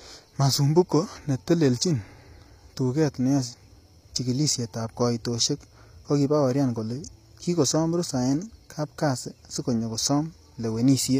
Masumbuko, netelelchin tuget neyoe chigilisietab koitosiek, kokibaorian kole kikosom rusa en kapkasi si konyo kosom lewenisiet.